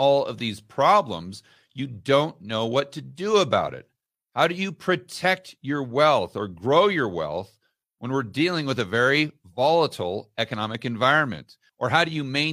all of these problems, you don't know what to do about it. How do you protect your wealth or grow your wealth when we're dealing with a very volatile economic environment? Or how do you